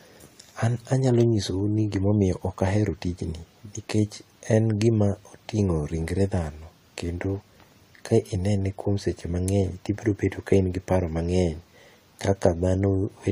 An anyalo nyisou ni gima omiyo ok ahero tijni, nikech en gima oting'o ringre dhano kendo ka inene kuom seche mang'eny to ibiro bedo ka in kod paro mang'eny kaka dhano